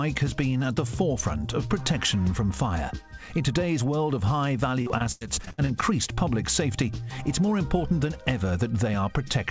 has been at the forefront of protection from fire. In today's world of high-value assets and increased public safety, it's more important than ever that they are protected.